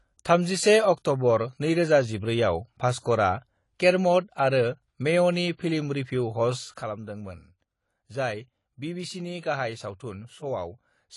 "31 October 2014 आव भास्करआ केर्म'ड आरो मेय'नि फिल्म रिभिउ ह'स्ट खालामदोंमोन, जाय बीबीसीनि गाहाय सावथुन श'आव